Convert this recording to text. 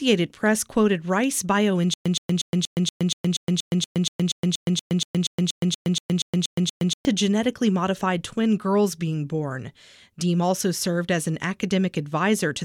Press quoted Rice bioengineering to genetically modified twin girls being born. Deem also served as an academic advisor to